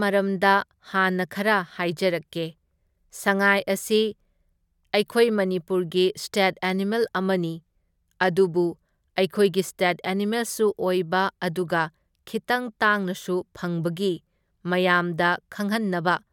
ꯃꯔꯝꯗ ꯍꯥꯟꯅ ꯈꯔ ꯍꯥꯏꯖꯔꯛꯀꯦ, ꯁꯉꯥꯏ ꯑꯁꯤ ꯑꯩꯈꯣꯏ ꯃꯅꯤꯄꯨꯔꯒꯤ ꯁ꯭ꯇꯦꯠ ꯑꯦꯅꯤꯃꯦꯜ ꯑꯃꯅꯤ ꯑꯗꯨꯕꯨ ꯑꯩꯈꯣꯏꯒꯤ ꯁ꯭ꯇꯦꯠ ꯑꯦꯅꯤꯃꯦꯜꯁꯨ ꯑꯣꯏꯕ ꯑꯗꯨꯒ ꯈꯤꯇꯪ ꯇꯥꯡꯅꯁꯨ ꯐꯪꯕꯒꯤ ꯃꯌꯥꯝꯗ ꯈꯪꯍꯟꯅꯕ